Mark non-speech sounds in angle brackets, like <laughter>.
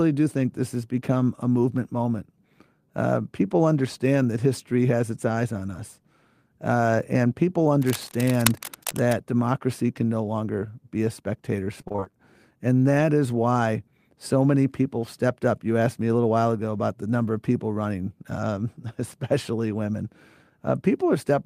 do think this has become a movement moment. Uh, people understand that history has its eyes on us, uh, and people understand that democracy can no longer be a spectator sport. And that is why so many people stepped up. You asked me a little while ago about the number of people running, um, <laughs> especially women. Uh, people are stepping